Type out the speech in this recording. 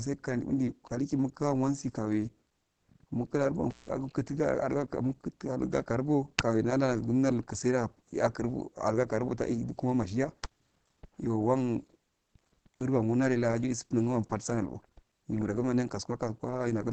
nasi tun kali wasi kam eh mukudan mukutugan orga mukutugan kango kawe narega nasera yakubo akurba nasha ya iyo wan urbu rongo nari supulin. na mpaduse en wurego maragu ndelun. kasugu ka ani